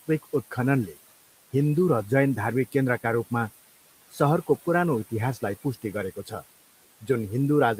उत्खननले हिन्दू र जैन धार्मिक केन्द्रका रूपमा सहरको पुरानो इतिहासलाई पुष्टि गरेको छ, जुन हिन्दू